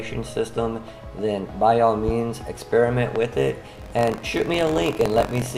system, then by all means experiment with it and shoot me a link and let me